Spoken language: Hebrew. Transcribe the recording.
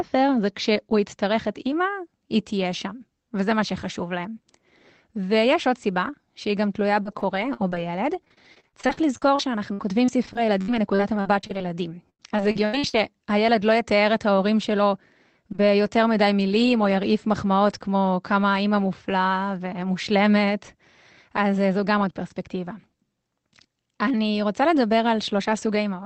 זה כשהוא יצטרך את אימא, היא תהיה שם. וזה מה שחשוב להם. ויש עוד סיבה, שהיא גם תלויה בקורא או בילד. צריך לזכור שאנחנו כותבים ספרי ילדים מנקודת המבט של ילדים. אז הגיוני שהילד לא יתאר את ההורים שלו ביותר מדי מילים, או ירעיף מחמאות כמו כמה האימא מופלאה ומושלמת, אז אה, זו גם עוד פרספקטיבה. אני רוצה לדבר על שלושה סוגי אימהות